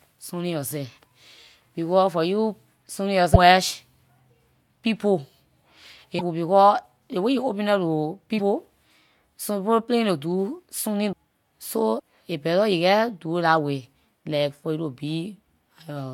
something yor seh. Because for you something yor seh much people, aay good. Because dey way you open up to people, some people planning to do something so aay better you jeh do it dah way. Like for you to be by yor